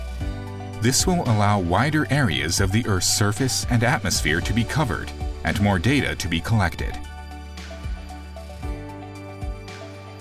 this will allow wider areas of the Earth's surface and atmosphere to be covered and more data to be collected.